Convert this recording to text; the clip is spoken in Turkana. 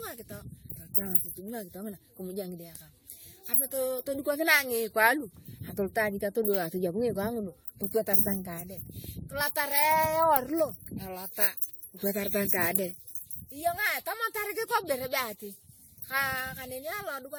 kemujia ngide kong kape todukinae nguukwa lu atoloto ayong jik atodukah atoyepu ngiikwa ngulu topwatarta ngkaade kilatarau earu lo elataa topwatarta ngakaade iyongaa tamatar kikoo ibore be nibe ati koneni alodukan